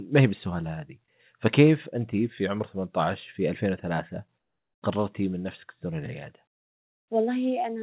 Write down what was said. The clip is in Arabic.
ما هي بالسهوله هذه فكيف انت في عمر 18 في 2003 قررتي من نفسك تزورين العياده؟ والله انا